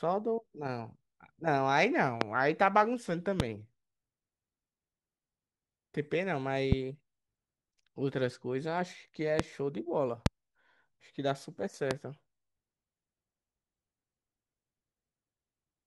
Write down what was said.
só dou. Não. Não, aí não. Aí tá bagunçando também. TP não, mas outras coisas eu acho que é show de bola. Acho que dá super certo.